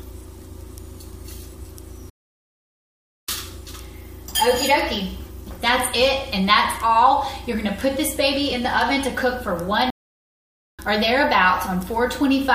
that's it and that's all. You're gonna put this baby in the oven to cook for one or thereabouts on 425.